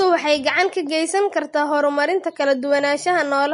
waxay gacan ka geysan kartaa horumarinta kala duwanaanshaha noolaha.